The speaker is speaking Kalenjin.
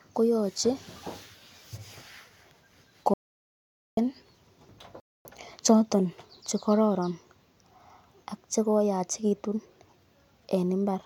koyoche choton chegororon ak chegoyachegitun en imbaar,